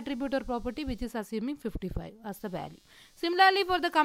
attribute or property which is assuming 55 as the value. Similarly, for the